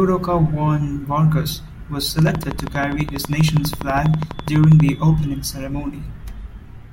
Judoka Juan Vargas was selected to carry his nation's flag during the opening ceremony.